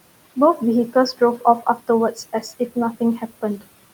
both vehicles drove off afterwards as if nothing happened